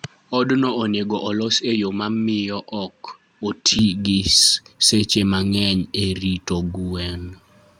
Odno onego olos e yo mamiyo ok oti gi seche mang'eny e rito gwen.